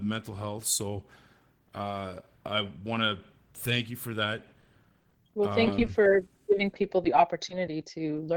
mental health. So uh, I want to thank you for that. Well, thank um, you for giving people the opportunity to